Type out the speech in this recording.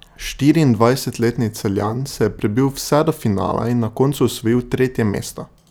Štiriindvajsetletni Celjan se je prebil vse do finala in na koncu osvojil tretje mesto.